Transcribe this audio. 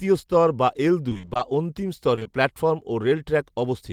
স্তর বা এল দুই বা অন্তিম স্তরে প্ল্যাটফর্ম ও রেল ট্র্যাক অবস্থিত